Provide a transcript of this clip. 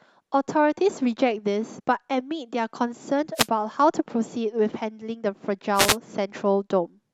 authorities reject this but admit they are concerned about how to proceed with handling the fragile central dome